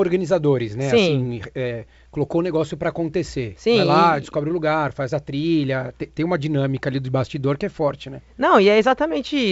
organizadores, né? Sim. Assim, é, colocou o negócio para acontecer. Sim. Vai lá, descobre o lugar, faz a trilha. Te, tem uma dinâmica ali do bastidor que é forte, né? Não, e é exatamente